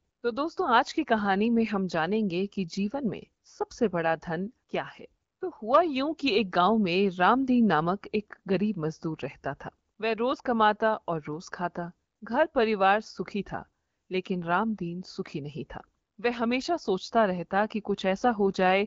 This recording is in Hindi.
तो दोस्तों आज की कहानी में हम जानेंगे कि जीवन में सबसे बड़ा धन क्या है तो हुआ यूं कि एक गांव में रामदीन नामक एक गरीब मजदूर रहता था वह रोज कमाता और रोज खाता घर परिवार सुखी था लेकिन रामदीन सुखी नहीं था वह हमेशा सोचता रहता कि कुछ ऐसा हो जाए